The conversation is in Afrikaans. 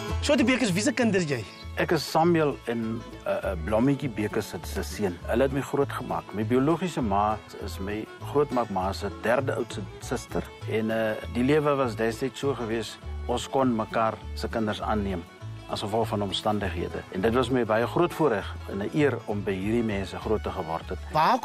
So die Bekes, wie se kind is jy? Ek is Samuel en 'n uh, eh, eh, blommetjie Bekes se seun. Hulle het my grootgemaak. My biologiese ma is my grootmaak ma se derde oudste suster en uh, die lewe was destyds so gewees ons kon mekaar se kinders aanneem as gevolg van omstandighede. En dit was my baie groot voorreg en 'n eer om by hierdie mense groot te geword het. Waar